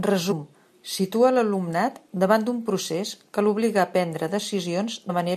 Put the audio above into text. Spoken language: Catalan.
resum, situa l'alumnat davant d'un procés que l'obliga a prendre decisions de manera